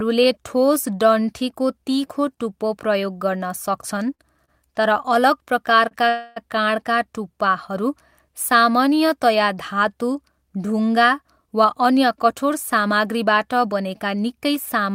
ठोस डन्ठीको तिखो टुप्पो प्रयोग गर्न सक्छन्, तर अलग प्रकारका काँडका टुप्पाहरू सामान्यतया धातु, ढुङ्गा वा अन्य कठोर सामग्रीबाट बनेका निकै